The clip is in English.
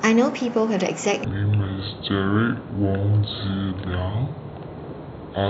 I know People Who Have The exact name as Derek Wong Zi Liang